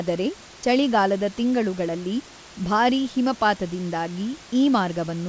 ಆದರೆ, ಚಳಿಗಾಲದ ತಿಂಗಳುಗಳಲ್ಲಿ ಭಾರೀ ಹಿಮಪಾತದಿಂದಾಗಿ ಈ ಮಾರ್ಗವನ್ನು